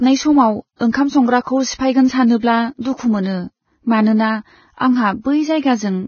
समाव ओंखाम संग्राखौ सिफायगोन सानोब्ला दुखु मोनो मानोना आंहा बै जायगाजों